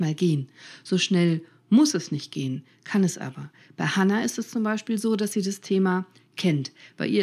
gehen. So schnell muss es nicht gehen, kann es aber. Bei Hannah ist es zum Beispiel so, dass sie das Thema kennt. Bei ihr